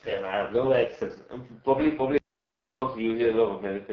I have no accent probably probably cause we hear a lot of American